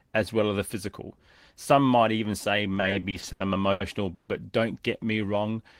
as well as the physical. Some might even say maybe some emotional, but don't get me wrong,